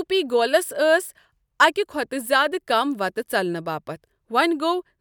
P گولس ٲسۍ اکہ کھۅتہٕ زیادٕ کم وتہٕ ژلنہٕ باپتھ وۄنۍ گوٚۅ